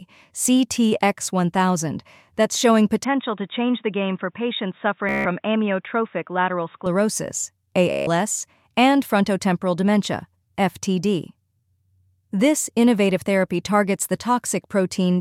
CTX1000, that's showing potential to change the game for patients suffering from amyotrophic lateral sclerosis, ALS, and frontotemporal dementia, FTD. This innovative therapy targets the toxic protein